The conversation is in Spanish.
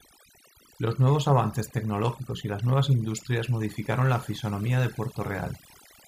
Los nuevos avances tecnológicos y las nuevas industrias modificaron la fisonomía de Puerto Real.